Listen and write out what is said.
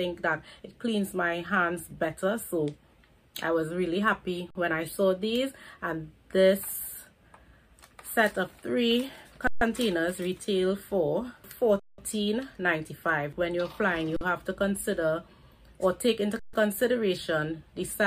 think that it cleans my hands better. So I was really happy when I saw these. And this set of three containers retail for 14.95 when you're flying you have to consider or take into consideration the